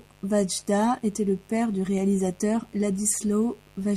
Vajda était le père du réalisateur Ladislao Vajda.